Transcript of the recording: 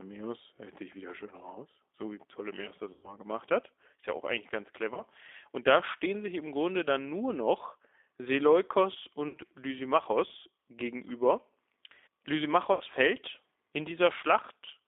Ptolemäus hält sich wieder schön raus, so wie Ptolemäus das gemacht hat. Ist ja auch eigentlich ganz clever. Und da stehen sich im Grunde dann nur noch Seleukos und Lysimachos gegenüber. Lysimachos fällt in dieser Schlacht.